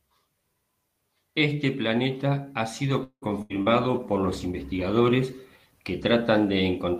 Este planeta ha sido confirmado por los investigadores que tratan de